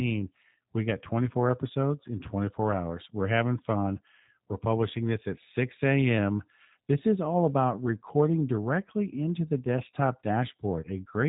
We got 24 episodes in 24 hours. We're having fun. We're publishing this at 6 a.m. This is all about recording directly into the desktop dashboard, a great